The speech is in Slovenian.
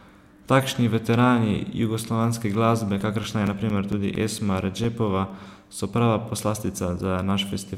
Takšni veterani jugoslovanske glasbe, kakršna je na primer tudi Esma Redžepova, so prava poslastica za naš